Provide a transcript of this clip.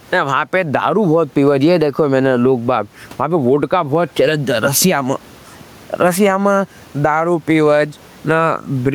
न वहाँ पे दारू बहुत पीवाजी, ये देखो मेंने लोगबाग। वहाँ पे वोड़का बहुत चरद रसिया में रसिया में दारू पीवाज न